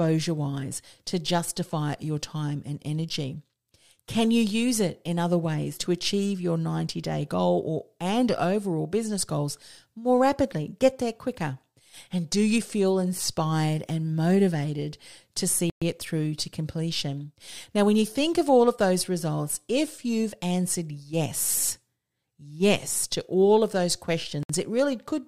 exposure wise, to justify your time and energy? Can you use it in other ways to achieve your 90 day goal or and overall business goals more rapidly? Get there quicker. And do you feel inspired and motivated to see it through to completion? Now, when you think of all of those results, if you've answered yes, yes to all of those questions, it really could